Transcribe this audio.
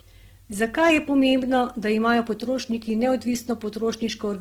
Zakaj je pomembno, da imajo potrošniki neodvisno potrošniško